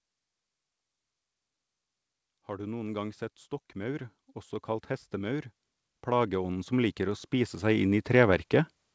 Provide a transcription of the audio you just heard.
Har du noen gang sett stokkmaur, også kalt hestemaur, plageånden som liker å spise seg inn i treverket?